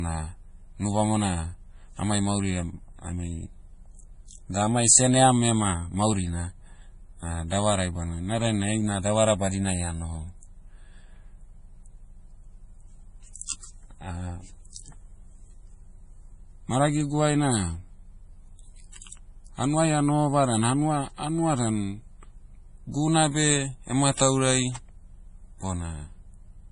bona, nubamona, amai mauri am- amai- da amai seneam ema maurina, davarai bana na dainai ai na davara badinai a'nohom. maragiguai na, hanuai a'nohova dan hanua- hanua dan, guna beh hemataurai, bona,